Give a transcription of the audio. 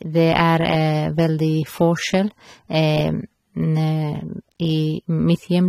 det er veldig forskjell i mitt